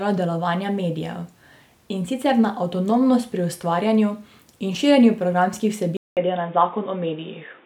delovanja medijev, in sicer na avtonomnost pri ustvarjanju in širjenju programskih vsebin glede na zakon o medijih.